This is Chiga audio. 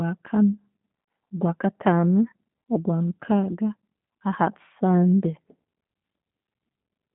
Ogwakana, Ogwakatano, Ogwamukaaga, aha Sande.